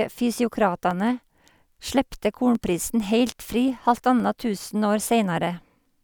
fysiokratane slepte kornprisen heilt fri halvtanna tusenår seinare.